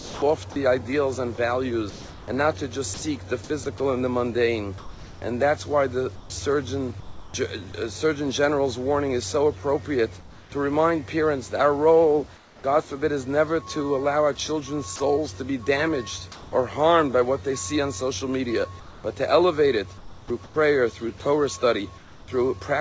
lofty ideals and values, and not to just seek the physical and the mundane. And that's why the surgeon uh, Surgeon General's warning is so appropriate to remind parents that our role, God forbid, is never to allow our children's souls to be damaged or harmed by what they see on social media, but to elevate it through prayer, through Torah study, through